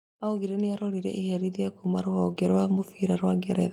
Aguero nĩarorĩire iherithia kuma rũhonge rwa mũbira rwa ngeretha